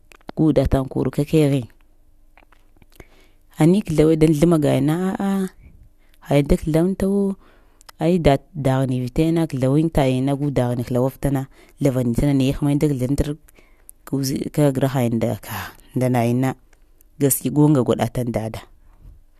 gu dataŋ kor kakeghe ani kəzla weɗ daŋ zləma gaaying-naa'a hayiŋ daa kə zlaŋ tawo ai da-daghni vitayana kazla wantayiŋ-na gu daghni hlawaftana ziəvanita naye həmayiŋ da-kəzlantr ka-uz kəgrahayiŋ da kəgh nda nayiŋ-na gask gon-nga gwaɗaa'taŋ dada